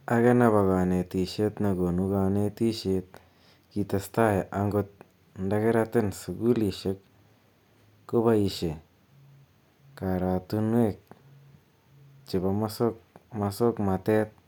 ake nebo kanetishet ne konu kanetishet kitestai angot ndakeratin sukulishek kobaishe koratunuek che bo mosokmatet